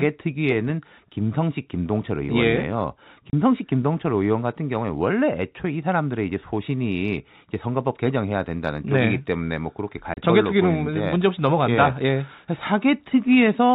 특위에는 김성식 김동철 의원이에요. 예. 김성식 김동철 의원 같은 경우에 원래 애초에 이 사람들의 이제 소신이 이제 선거법 개정해야 된다는 네. 쪽이기 때문에 뭐 그렇게 갈 정계 특위는 문제 없이 넘어간다. 예. 예. 사개 특위에서